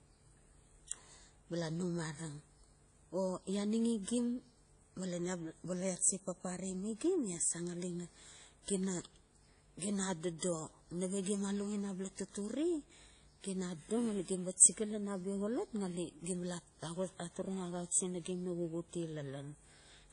bala no mareng. O ya ninixi gim malen bala ya ta se papare mi gim ya san ngali gi na, gina adodo nawe gim aloxen abala totore gina adodo ngali gim ba chiga lan abia xolot ngali gim ba la aturung axauchi nagim no xuxute lalan,